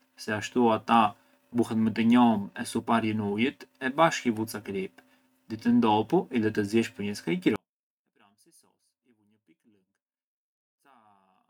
se ashtu ata buhen më të njomë e suparjën ujët e bashkë i vu ca kripë, ditën dopu i lë të zyesdh pë’ një skaj qëro e pran si sos i vu një pikë lënk, ca